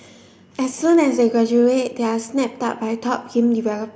as soon as they graduate they are snapped very top game developers